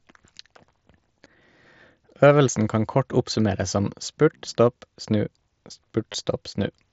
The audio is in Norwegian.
Øvelsen kan kort oppsummeres som "spurt, stopp, snu; spurt, stopp, snu".